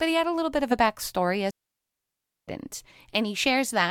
but he had a little bit of a backstory as didn't. And he shares that